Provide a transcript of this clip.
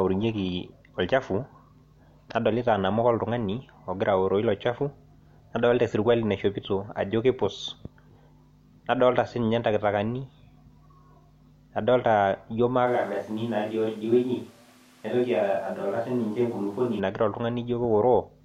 naowuorunyieki ol chafu nadolita inamuka ilo tung'ani logira araa ilo chafu nadolta esirikuali naishopito ajo kipus , nadolta sii ninye intakatakani nadolta ajo ijo mankardasini tidie weji nadolta sii niche inkulukuok naturur oltung'ani ijokeoroo,